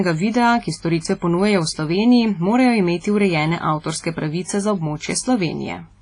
videa, ki storitve ponujajo v Sloveniji, morajo imeti urejene avtorske pravice za območje Slovenije.